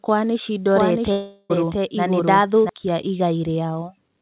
nĩ cindorete igũrũ na nĩ ndathũkia igai rĩao."